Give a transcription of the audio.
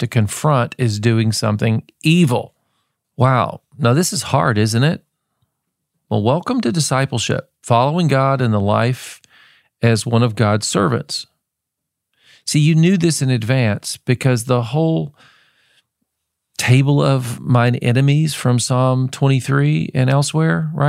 to confront is doing something evil? Wow. Now, this is hard, isn't it? Well, welcome to discipleship, following God in the life as one of God's servants. See, you knew this in advance because the whole table of mine enemies from Psalm 23 and elsewhere,